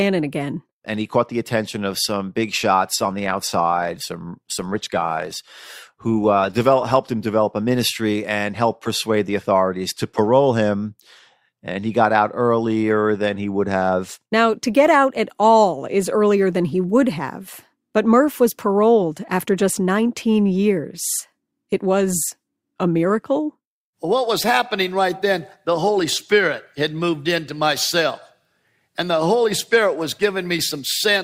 again, and he caught the attention of some big shots on the outside, some some rich guys who uh, develop, helped him develop a ministry and helped persuade the authorities to parole him. And he got out earlier than he would have. Now, to get out at all is earlier than he would have. But Murph was paroled after just 19 years. It was a miracle? What was happening right then, the Holy Spirit had moved into myself, And the Holy Spirit was giving me some sense